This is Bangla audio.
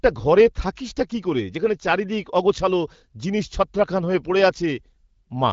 একটা ঘরে থাকিসটা কী করে যেখানে চারিদিক অগোছালো, জিনিস ছত্রাখান হয়ে পড়ে আছে! মা